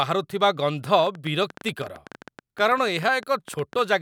ବାହାରୁଥିବା ଗନ୍ଧ ବିରକ୍ତିକର, କାରଣ ଏହା ଏକ ଛୋଟ